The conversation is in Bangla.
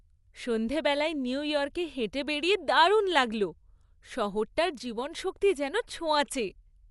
সন্ধেবেলায় নিউ ইয়র্কে হেঁটে বেড়িয়ে দারুণ লাগলো। শহরটার জীবনীশক্তি যেন ছোঁয়াচে।